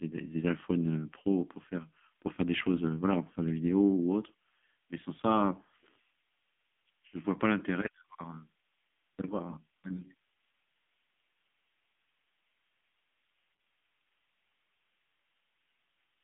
les, les iPhone euh, Pro pour faire, pour faire des choses, euh, voilà, pour faire de la vidéo ou autre. Mais sans ça, je vois pas l'intérêt d'avoir. euh, d'avoir un-